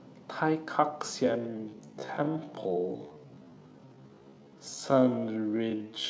Tai Kak Seah Temple Sundridge